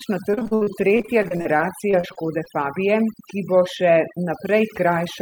na trgu tretja generacija škode fabie, ki bo še naprej krajša